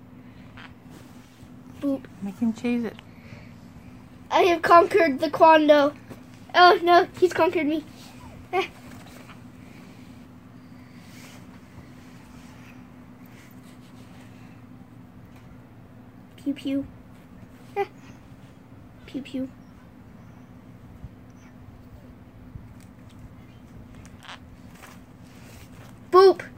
Boop. Make him chase it. I have conquered the Quando. Oh no, he's conquered me. Pew pew. Pew pew.